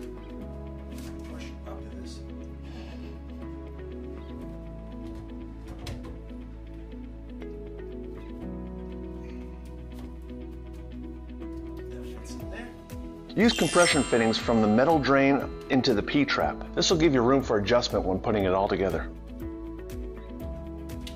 Use compression fittings from the metal drain into the P-trap. This will give you room for adjustment when putting it all together.